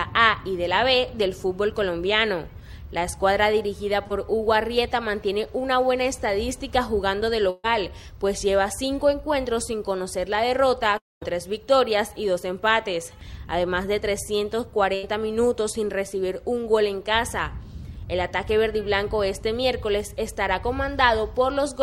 A y de la B del fútbol colombiano. La escuadra dirigida por Hugo Arrieta mantiene una buena estadística jugando de local, pues lleva cinco encuentros sin conocer la derrota, tres victorias y dos empates, además de 340 minutos sin recibir un gol en casa. El ataque verde y blanco este miércoles estará comandado por los